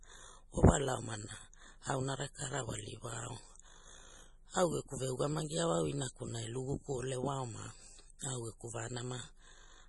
raka a rawali wa o au geku ve ugamagi au au inakuna e iagukuole wa oma au geku vanama